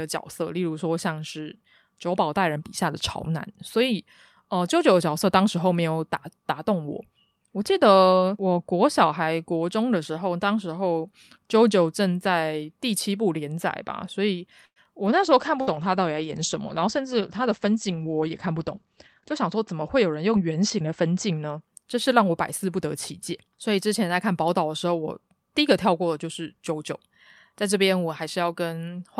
的角色，例如说像是久保带人笔下的潮男，所以呃 JoJo 的角色当时候没有打打动我。我记得我国小孩国中的时候，当时候 JoJo 正在第七部连载吧，所以。我那时候看不懂他到底在演什么，然后甚至他的分镜我也看不懂，就想说怎么会有人用圆形的分镜呢？这是让我百思不得其解。所以之前在看《宝岛》的时候，我第一个跳过的就是九九。在这边，我还是要跟